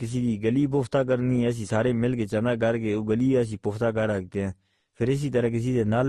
کسی دی گلی پختہ کرنی ہے، ہم سارے مل کے چنانا کر کے وہ گلی ہم پختہ کر آتے ہیں۔ پھر اسی طرح کسی دے نال